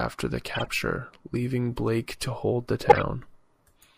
after the capture, leaving Blake to hold the town.